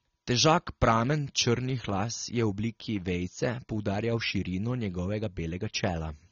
Težak pramen črnih las je v obliki vejice poudarjal širino njegovega belega čela.